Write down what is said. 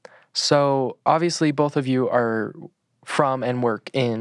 so obviously both of you are from and work in